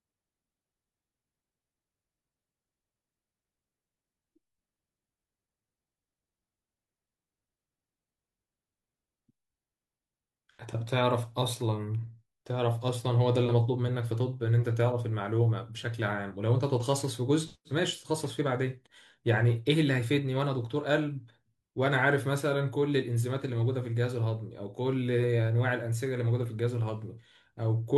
طب تعرف اصلا تعرف اصلا هو ده اللي مطلوب منك في طب ان انت تعرف المعلومه بشكل عام ولو انت تتخصص في جزء ماشي تتخصص فيه بعدين يعني ايه اللي هيفيدني وانا دكتور قلب وانا عارف مثلا كل الانزيمات اللي موجوده في الجهاز الهضمي او كل انواع الانسجه اللي موجوده في الجهاز الهضمي او كل